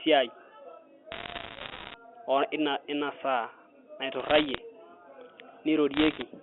esiai ina saa naiturayie nirorieki